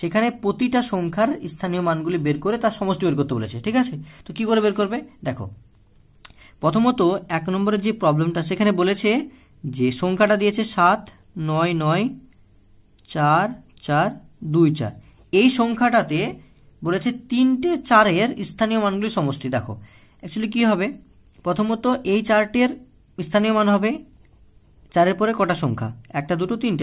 সেখানে প্রতিটা সংখ্যার স্থানীয় মানগুলি বের করে তার সমষ্টি বের করতে বলেছে ঠিক আছে তো কি করে বের করবে দেখো প্রথমত এক নম্বরের যে প্রবলেমটা সেখানে বলেছে যে সংখ্যাটা দিয়েছে সাত নয় নয় চার চার দুই চার এই সংখ্যাটাতে বলেছে তিনটে চারের স্থানীয় মানগুলি সমষ্টি দেখো অ্যাকচুয়ালি কী হবে প্রথমত এই চারটের স্থানীয় মান হবে চারের পরে কটা সংখ্যা একটা দুটো তিনটে